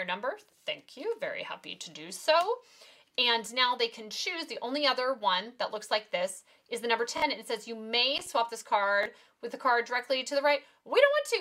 number. Thank you, very happy to do so. And now they can choose, the only other one that looks like this is the number 10 and it says you may swap this card with the card directly to the right. We don't